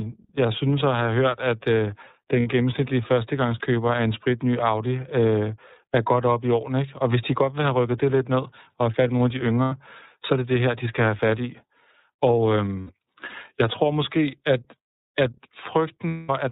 jeg synes at have hørt, at øh, den gennemsnitlige førstegangskøber af en spritny Audi øh, er godt op i årene. Ikke? Og hvis de godt vil have rykket det lidt ned og have fat i nogle af de yngre, så er det det her, de skal have fat i. Og øhm, jeg tror måske, at, at frygten at